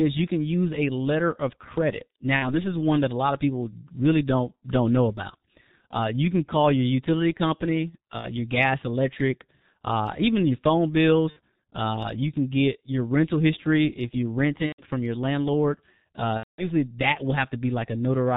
is you can use a letter of credit. Now, this is one that a lot of people really don't don't know about. Uh, you can call your utility company, uh, your gas, electric, uh, even your phone bills uh, you can get your rental history if you're renting from your landlord. Uh, usually that will have to be like a notarized